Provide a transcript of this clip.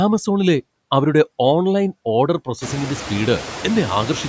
ആമസോണിലെ അവരുടെ online order പ്രോസസ്സിംഗിന്റെ speed എന്നെ ആകർഷിച്ചു.